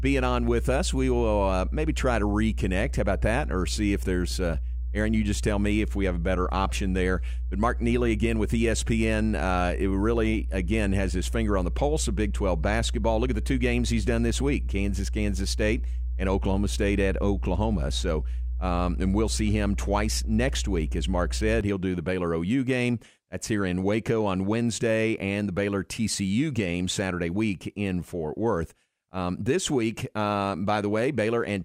being on with us. We will uh, maybe try to reconnect. How about that? Or see if there's uh, Aaron. You just tell me if we have a better option there. But Mark Neely again with ESPN. Uh, it really again has his finger on the pulse of Big Twelve basketball. Look at the two games he's done this week: Kansas, Kansas State, and Oklahoma State at Oklahoma. So. Um, and we'll see him twice next week. As Mark said, he'll do the Baylor OU game. That's here in Waco on Wednesday and the Baylor TCU game Saturday week in Fort Worth. Um, this week, um, by the way, Baylor and